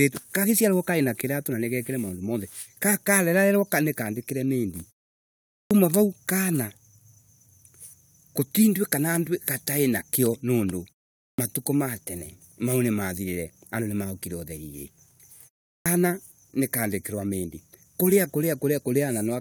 kagiciarwa kena kiratu na nigekire maundu mothe. Ka ka karerarerwa nikandikire maindi. Kuma vau kana, guti ndui kana ndui gatainakyo niundu matuko ma tene ni mathirire. Andu nimaukire utherire. Kana nikandikirwa maindi. Kuria, kuria, kuria. wana